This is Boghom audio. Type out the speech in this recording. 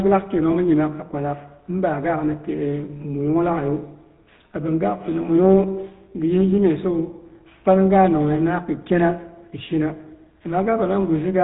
gɨlak kenong mɨ nyimaak a kwal laak imba gabak ni pi muyung laghaiyu. Abin gabak nipi muyung ngwu, gɨ yɨ ghimyesawu, panga nongyei naak gɨ kena, gɨshina. Ama gabi mang gwisi gaak